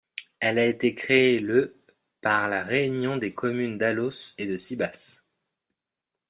Elle a été créée le par la réunion des communes d'Alos et de Sibas.